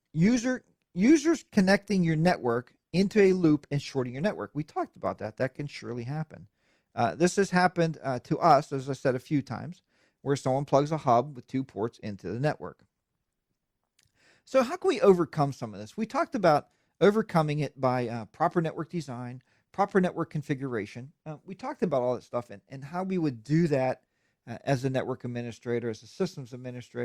user users connecting your network into a loop and shorting your network. We talked about that. That can surely happen. Uh, this has happened uh, to us, as I said a few times, where someone plugs a hub with two ports into the network. So, how can we overcome some of this? We talked about overcoming it by uh, proper network design, proper network configuration. Uh, we talked about all that stuff and, and how we would do that uh, as a network administrator, as a systems administrator,